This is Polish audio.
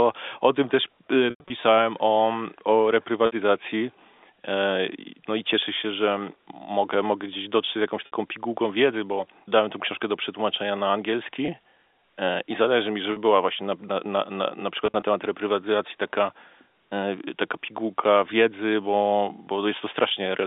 o tym też y, napisałem, o, o reprywatyzacji. E, no i cieszę się, że mogę, mogę gdzieś dotrzeć z jakąś taką pigułką wiedzy, bo dałem tą książkę do przetłumaczenia na angielski e, i zależy mi, żeby była właśnie na, na, na, na przykład na temat reprywatyzacji taka E, taka pigułka wiedzy, bo, bo jest to strasznie